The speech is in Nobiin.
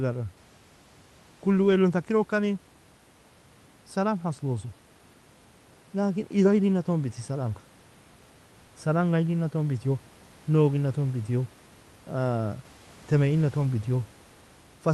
agara. Kulou wealon takiro kanie salaam hasloso. Lakin ir ailina ton bittie salaamga, salaamga ailina ton bittio no'gina ton bittio teme inna ton bittio, fa